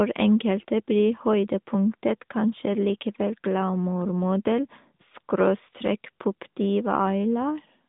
For enkelte blir høydepunktet kanskje likevel glamourmodell- skråstrek- popdiva Aylar.